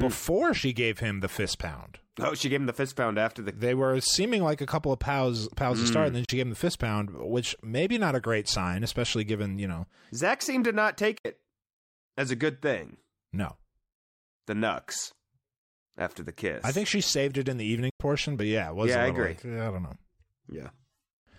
before she gave him the fist pound. Oh, she gave him the fist pound after the. They were seeming like a couple of pals pals mm. to start, hmm. and then she gave him the fist pound, which maybe not a great sign, especially given you know. Zach seemed to not take it as a good thing. No. The Nux after the kiss. I think she saved it in the evening portion, but yeah, it was. Yeah, I agree. Like, I don't know. Yeah.